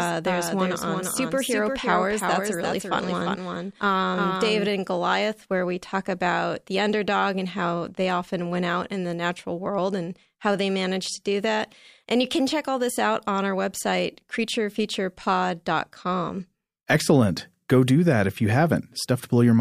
Uh, there's one on superhero powers. That's a really fun one. Um, David and Goliath, where we talk about the underdog and how they often win out in the natural world and how they manage to do that. And you can check all this out on our website, creaturefeaturepod.com. Excellent. Go do that if you haven't. Stuff to blow your